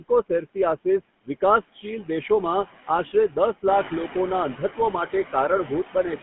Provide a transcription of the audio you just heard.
onchocerciasis વિકાસશીલ દેશોમાં આશરે દસ લાખ લોકોના અંધત્વ માટે કારણભૂત બને